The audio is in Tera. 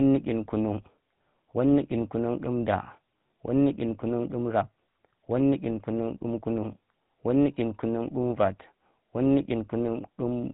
nu dyin kunung, won nu dyinkunung ƙum da, won nu dyinkunung ƙum rap, won nu dyin kunung ƙum ƙunung, won nu dyinkunung ƙum vat, won nu dyin kunung ƙum